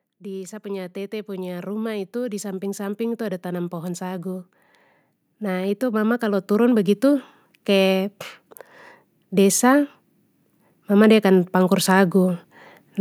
di sa punya tete punya rumah itu di samping samping tu ada tanam pohon sagu. Nah itu mama kalo turun begitu, ke, desa. Mama de akan pangkur sagu,